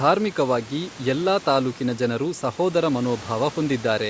ಧಾರ್ಮೀಕವಾಗಿ ಎಲ್ಲಾ ತಾಲ್ಲುಕಿನ ಜನರು ಸಹೋದರ ಮನೋಭಾವ ಹೊಂದಿದ್ದಾರೆ